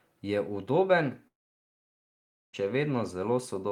Je udoben, še vedno zelo